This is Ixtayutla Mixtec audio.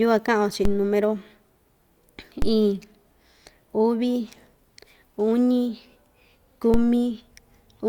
kuaka'a‑yo chi'in numero iin, uvi, uñi, kumi,